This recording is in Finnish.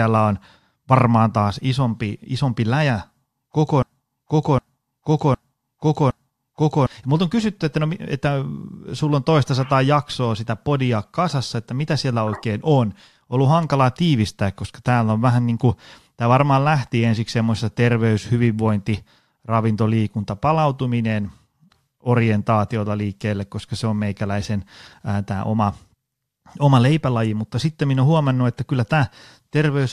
Siellä on varmaan taas isompi, isompi läjä kokonaan multa on kysytty, että, no, että sulla on toista sataa jaksoa sitä podia kasassa, että mitä siellä oikein on. Ollut hankalaa tiivistää, koska täällä on vähän niin kuin, tämä varmaan lähti ensiksi semmoisessa terveys, hyvinvointi, ravintoliikunta, palautuminen, orientaatiota liikkeelle, koska se on meikäläisen ää, tämä oma, oma leipälaji, mutta sitten minä olen huomannut, että kyllä tämä terveys,